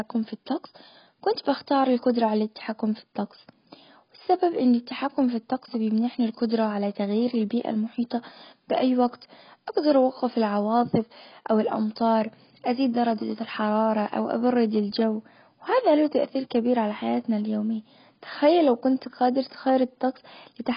في الطقس كنت بختار القدرة على التحكم في الطقس والسبب اني التحكم في الطقس بيمنحني القدرة على تغيير البيئة المحيطة باي وقت أجدر اوقف العواصف او الامطار أزيد درجة الحرارة أو ابرد الجو وهذا له تأثير كبير على حياتنا اليومية. تخيل لو كنت قادر تغير الطقس